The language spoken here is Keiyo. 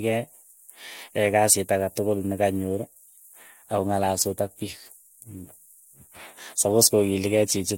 yae kasiit ake tukul nekanyor. akong'alalsot ak piik, sapos kokilikei chichitok,